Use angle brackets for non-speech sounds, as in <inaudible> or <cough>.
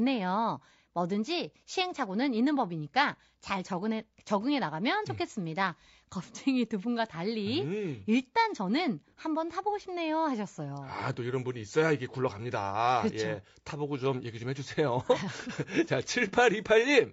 봤네요. 뭐든지 시행착오는 있는 법이니까 잘 적응해, 적응해 나가면 네. 좋겠습니다. 음. 겁쟁이 두 분과 달리 음. 일단 저는 한번 타보고 싶네요 하셨어요. 아또 이런 분이 있어야 이게 굴러갑니다. 그쵸? 예, 타보고 좀 얘기 좀 해주세요. <laughs> 자 7828님